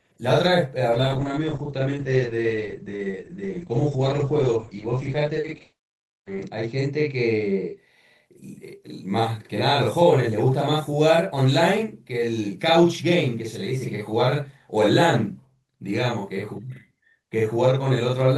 La otra vez eh, hablaba con un amigo justamente de, de- de cómo jugar los juegos y vos fijate que mm, hay gente que, eh, más que nada a los jóvenes, le gusta más jugar online que el couch game que se le dice, que es jugar, o el LAN, digamos, que es, ju- que es jugar con el otro al